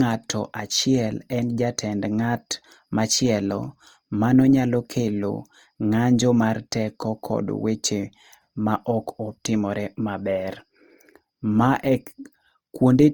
ng'ato achiel en jatend ng'at machielo, mano nyalo kelo ng'anjo mar teko kod weche maok otimore maber. Mae kuonde